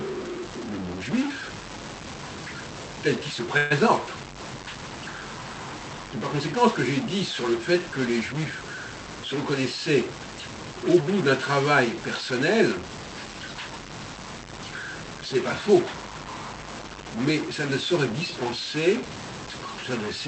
le monde juif tel qu'il se présente et par conséquent, ce que j'ai dit sur le fait que les Juifs se reconnaissaient au bout d'un travail personnel, ce n'est pas faux. Mais ça ne saurait dispenser de s'adresser